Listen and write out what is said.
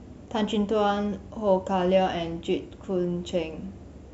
Tan Chin Tuan Ho Kah Leong and Jit Koon Ch'ng